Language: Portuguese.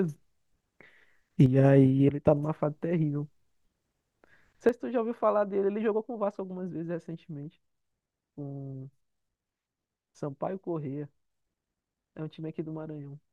mesmo. E aí ele tá numa fase terrível. Não sei se tu já ouviu falar dele. Ele jogou com o Vasco algumas vezes recentemente. Com Sampaio Corrêa. É um time aqui do Maranhão.